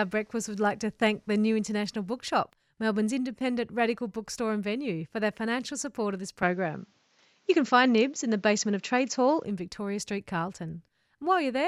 Breakfast would like to thank the New International Bookshop, Melbourne's independent radical bookstore and venue, for their financial support of this program. You can find Nibs in the basement of Trades Hall in Victoria Street, Carlton. And while you're there,